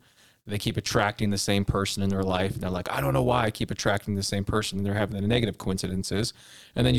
They keep attracting the same person in their life, and they're like, I don't know why I keep attracting the same person, and they're having the negative coincidences. And then you